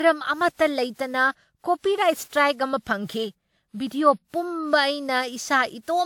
ꯃꯔꯝ ꯑꯃꯇ ꯂꯩꯇꯅ ꯀꯣꯄꯤꯔꯥꯏꯠ ꯁꯇ꯭ꯔꯥꯏꯛ ꯑꯃ ꯐꯪꯈꯤ꯫ ꯚꯤꯗ꯭ꯌꯣ ꯄꯨꯝꯕ ꯑꯩꯅ ꯏꯁꯥ ꯏꯇꯣꯝꯇ